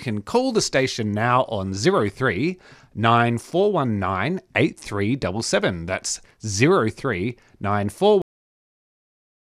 can call the station now on 03 9419 8377. That's 03 Nine four three